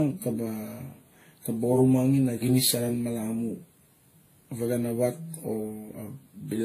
ne ta ba orumangin a na xinis sa ren malamu. A wexenawat a